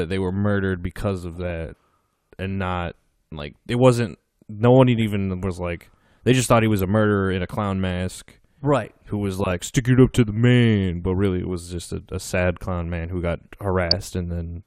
that they were murdered because of that, and not like it wasn't. No one even was like they just thought he was a murderer in a clown mask, right? Who was like stick it up to the man, but really it was just a, a sad clown man who got harassed and then